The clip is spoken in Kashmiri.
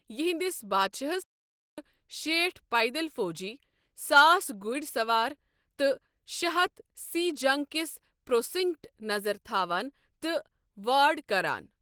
یِہنٛدِس بادشاہس شیٹھ پیدل فوجی، ساس گُڑۍ سوار، تہٕ شےٚ ہتھ سۍ'جنگ کِس پروسنکٹ' نظر تھاوان تہٕ وارڑ کران۔